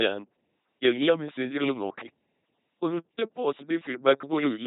ഞാൻ എല്ലാ മെസേജുകളും നോക്കി, ഒരൊറ്റ പോസിറ്റീവ് ഫീഡ്ബാക്ക് പോലും ഇല്ല.